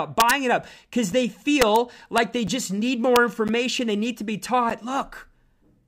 up, buying it up because they feel like they just need more information. They need to be taught. Look,